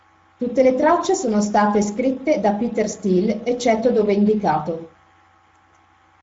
Tutte le tracce sono state scritte da Peter Steele, eccetto dove indicato.